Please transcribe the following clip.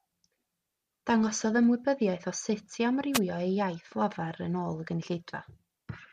Dangosodd ymwybyddiaeth o sut i amrywio ei iaith lafar yn ôl y gynulleidfa